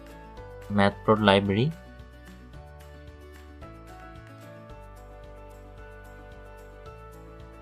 mathprod library